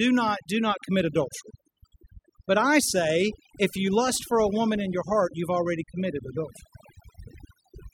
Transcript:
do not do not commit adultery." But I say, if you lust for a woman in your heart, you've already committed adultery.